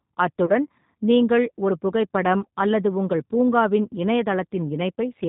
அத்துடன் நீங்கள் ஒரு புகைப்படம் அல்லது உங்கள் பூங்காவின் இணையதளத்தின் இணைப்பைச்